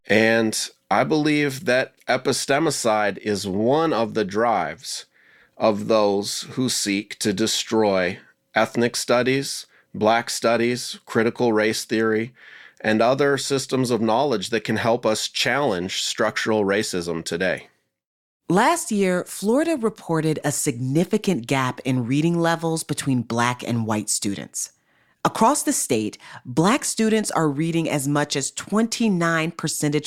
And I believe that epistemicide is one of the drives of those who seek to destroy ethnic studies, black studies, critical race theory, and other systems of knowledge that can help us challenge structural racism today. Last year, Florida reported a significant gap in reading levels between Black and white students. Across the state, Black students are reading as much as 29 percentage